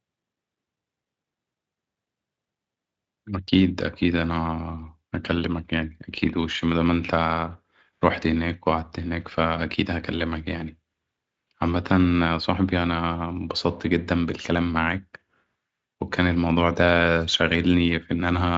أكيد أكيد أنا هكلمك يعني أكيد وش ما دام أنت رحت هناك وقعدت هناك فأكيد هكلمك يعني عامة صاحبي أنا انبسطت جدا بالكلام معاك وكان الموضوع ده شاغلني في إن